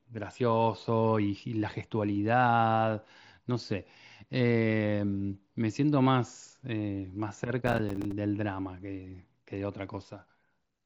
gracioso y, y la gestualidad, no sé. Eh, me siento más, eh, más cerca del, del drama que, que de otra cosa.